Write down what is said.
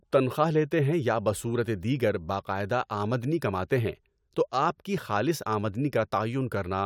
تنخواہ لیتے ہیں یا بصورت دیگر باقاعدہ آمدنی کماتے ہیں تو آپ کی خالص آمدنی کا تعین کرنا